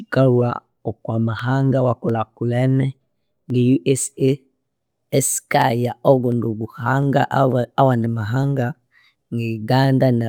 kalhwa oko mahanga awakulhakulhene nge USA esikaghaya obundi buhanga awa- awandi mahanga nge Uganda ne